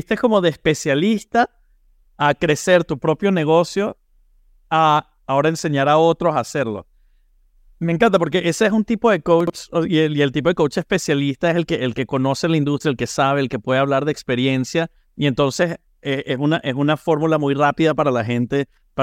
como de especialista a crecer tu propio negocio, a ahora enseñar a otros a hacerlo. Me encanta porque ese es un tipo de coach y el, tipo de coach especialista es el que, el que conoce la industria, el que sabe, el que puede hablar de experiencia y entonces eh, es una, una fórmula muy rápida para la gente